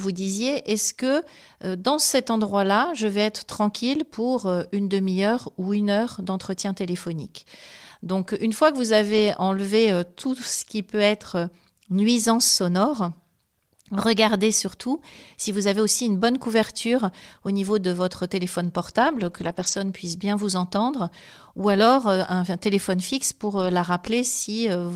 vous disiez, est-ce que euh, dans cet endroit-là, je vais être tranquille pour euh, une demi-heure ou une heure d'entretien téléphonique Donc une fois que vous avez enlevé euh, tout ce qui peut être nuisance sonore, Regardez surtout si vous avez aussi une bonne couverture au niveau de votre téléphone portable, que la personne puisse bien vous entendre, ou alors euh, un, téléphone fixe pour euh, la rappeler si euh,